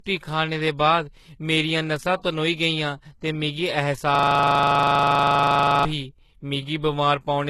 रुट्टी खाने दे बाद मेरियां नसां तनोई गेइयां ते मिगी ऐह्‌सास ही। मिगी बमार पौने